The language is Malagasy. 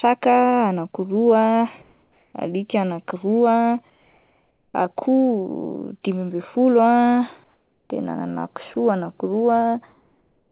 saka anakiroa ah, alika anakiroa, akoho dimy ambin'ny folo ah de nanana kisoa anakiroa